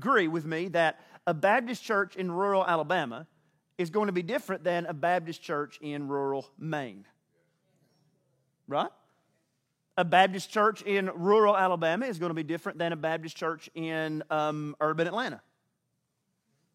agree with me that a Baptist church in rural Alabama is going to be different than a Baptist church in rural Maine. Right? A Baptist church in rural Alabama is going to be different than a Baptist church in um, urban Atlanta.